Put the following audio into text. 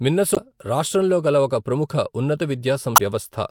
Minnesota రాష్ట్రంలో కల ఒక ప్రముఖ ఉన్నత విద్యా సంస్థల వ్యవస్థ.